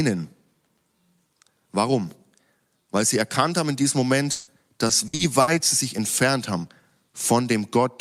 weinen. Warum? Weil sie erkannt haben in diesem Moment, dass wie weit sie sich entfernt haben von dem Gott,